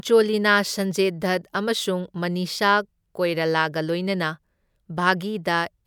ꯄꯟꯆꯣꯂꯤꯅ ꯁꯟꯖꯌ ꯗꯠ ꯑꯃꯁꯨꯡ ꯃꯅꯤꯁꯥ ꯀꯣꯏꯔꯥꯂꯥꯒ ꯂꯣꯢꯅꯅ ꯕꯥꯘꯤꯗ